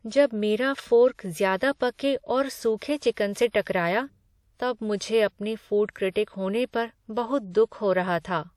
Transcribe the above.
जब मेरा फ़ोर्क ज़्यादा पके और सूखे चिकन से टकराया तब मुझे अपने फ़ूड क्रिटिक होने पर बहुत दुख हो रहा था।